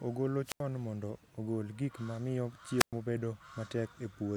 ogolo chon mondo ogol gik ma miyo chiemo bedo matek e puodho